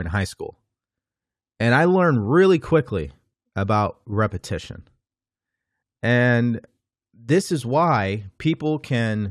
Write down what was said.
in high school. And I learned really quickly about repetition. And this is why people can